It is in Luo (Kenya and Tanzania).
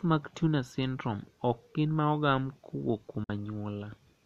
mag Turner syndrome okgin maogam kowuok kuom anyuola.